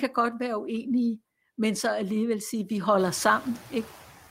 kan godt være uenige, men så alligevel sige, at vi holder sammen. Ikke?